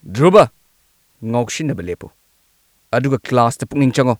ꯙ꯭ꯔꯨꯚ, ꯉꯥꯎꯁꯤꯟꯅꯕ ꯂꯦꯞꯄꯨ ꯑꯗꯨꯒ ꯀ꯭ꯂꯥꯁꯇ ꯄꯨꯛꯅꯤꯡ ꯆꯪꯉꯨ!